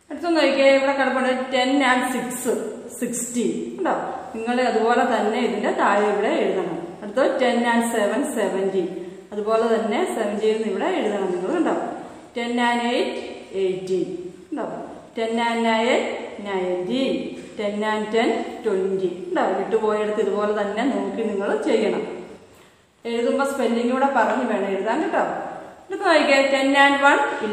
അടുത്തൊന്ന് നോക്കിയാൽ ഇവിടെ കിടപ്പുണ്ട് ടെൻ ആൻഡ് സിക്സ് സിക്സ്റ്റീൻ ഉണ്ടോ നിങ്ങൾ അതുപോലെ തന്നെ ഇതിൻ്റെ താഴെ ഇവിടെ എഴുതണം അടുത്തത് ടെൻ ആൻഡ് സെവൻ സെവൻറ്റീൻ അതുപോലെ തന്നെ സെവൻറ്റീൻ എന്ന് ഇവിടെ എഴുതണം നിങ്ങൾ ഉണ്ടോ ടെൻ ആൻഡ് എയ്റ്റ് എയ്റ്റീൻ ഉണ്ടോ ten and nine nineteen ten and ten twenty ഉണ്ടോ വിട്ടുപോയെടുത്ത് ഇതുപോലെ തന്നെ നോക്കി നിങ്ങൾ ചെയ്യണം എഴുതുമ്പോൾ സ്പെല്ലിംഗ് കൂടെ പറഞ്ഞ് വേണം എഴുതാൻ കേട്ടോ ഇത് നോക്കിയാൽ ടെൻ ആൻഡ് വൺ